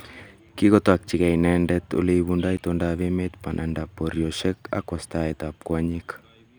Kigotokyi ke inendet oleibundoo itondap emet bananda, poryosyekak wastaet ap kwonyik.